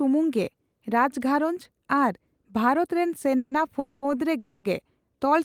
ᱥᱩᱢᱩᱝᱜᱮ ᱨᱟᱡᱜᱷᱟᱨᱚᱸᱧᱡᱽ ᱟᱨ ᱵᱷᱟᱨᱚᱛ ᱨᱮᱱ ᱥᱮᱱᱟ ᱯᱷᱟᱹᱫᱽ ᱨᱮᱜᱮ